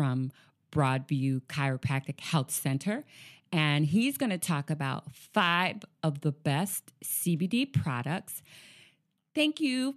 from Broadview Chiropractic Health Center. And he's going to talk about five of the best CBD products. Thank you